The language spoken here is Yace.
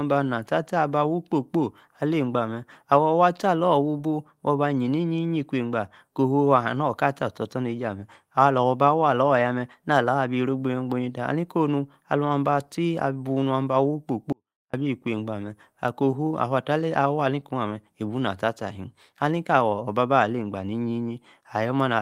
na-tar-tar, aba-wuu kposi, alen- ígbaa mme, awor, waa, atíe alor, wuu, nuu, waa, ba, hie-ni-híe-hie, ku-agbah, kohnu, oka haa nnu kaa tíe, atar ostornejie, amme, alor, baa, wuu, alor, yamme, naa-alor, abi row, ogbo-yi tar, ali-konu, alu-aba-tie, ibuu, nriu-waa aba-wuu-kpo-kpo abi, kweu-gbaa mme, kohuu, awhua-taley, awali-kon amme, ibu, na-tar, ahie, ali-ki awon, oba-bar, alay gbah, kali-iyi-yi, ayor-maa,